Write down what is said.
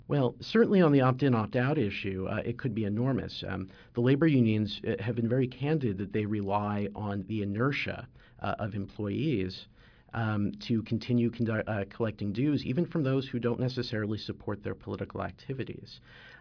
Well, certainly on the opt in, opt out issue, uh, it could be enormous. Um, the labor unions uh, have been very candid that they rely on the inertia uh, of employees um, to continue uh, collecting dues, even from those who don't necessarily support their political activities.